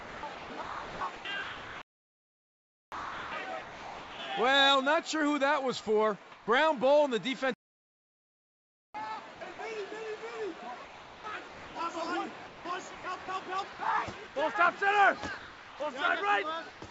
Well, not sure who that was for. Ground ball in the defensive Ball stop center. Ball side right.